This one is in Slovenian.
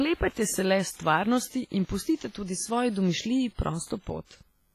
oklepajte se le stvarnosti in pustite tudi svoji domišljiji prosto pot.